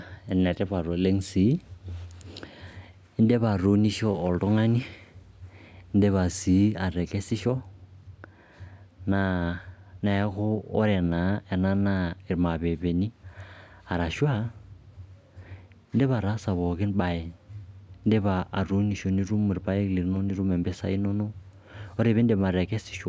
enetipat oleng sii indioa atuunishe oltungani in'dipa sii atekesisho neeku ore naa ena naa ilmaapeepeni ashu anaa in'dipa ataasa pooki bae ashu atuunisho nitum ilapek linono nitum impisai inono ore piidip atekesisho